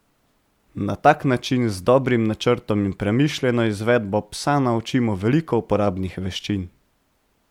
Na tak način z dobrim načrtom in premišljeno izvedbo psa naučimo veliko uporabnih veščin.